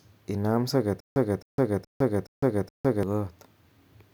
inaam soketit koot